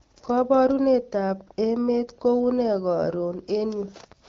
koborunrt ab emet kounee korun en yu